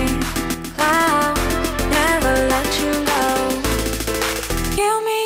Kill me